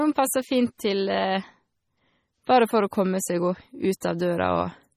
Som passer fint til bare for å komme seg oh ut av døra og